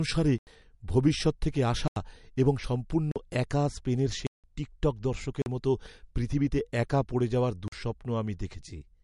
অনুসারে ভবিষ্যৎ থেকে আসা এবং সম্পূর্ণ একা স্পেনের সেই টিকটক দর্শকের মতো পৃথিবীতে একা পড়ে যাওয়ার দুঃস্বপ্ন আমি দেখেছি।